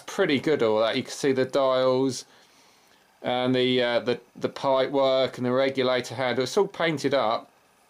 pretty good. All that you can see the dials and the uh, the the pipe work and the regulator handle. It's all painted up,